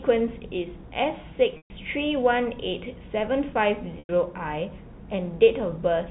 Sequence is S six three one eight seven five zero I and date of birth